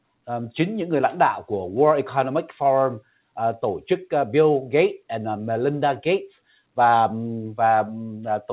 chính những người lãnh đạo của World Economic Forum uh, tổ chức uh, Bill Gates and uh, Melinda Gates và và uh, tổ